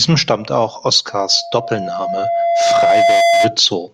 diesem stammt auch Oskars Doppelname Freiwirth-Lützow.